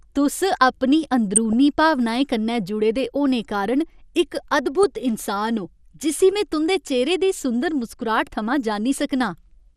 तुस अपनी अंदरूनी भावनाएं कन्नै जुड़े दे होने कारण इक अद्भुत इन्सान ओ जिस्सी में तुं'दे चेह्‌रे दी सुंदर मुसकराह्ट थमां जान्नी सकनां।